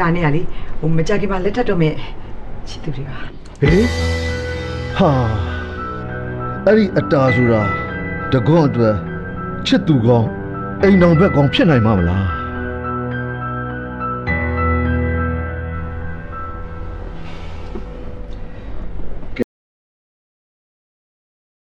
ားနဲ့ကလေဟိုမကြခင်မှာလက်ထပ်တော့မယ်ရှိသူတွေပါဟေးဟာအဲ့ဒီအတာဆိုတာတကွန့်အတွက်ချစ်သူကောင်းအိမ်တော်ဘက်ကောင်ဖြစ်နိုင်မှာမလားက